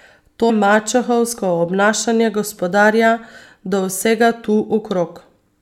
To mačehovsko obnašanje gospodarja do vsega tu okrog.